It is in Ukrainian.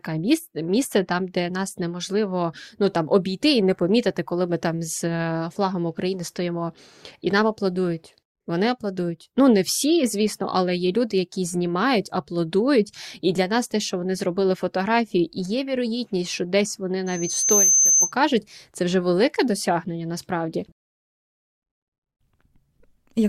місце, місце, там, де нас неможливо ну, там, обійти і не помітити, коли ми там з е, флагом України стоїмо, і нам аплодують. Вони аплодують. Ну, не всі, звісно, але є люди, які знімають, аплодують. І для нас те, що вони зробили фотографії, і є вірогідність, що десь вони навіть в сторіс це покажуть. Це вже велике досягнення насправді.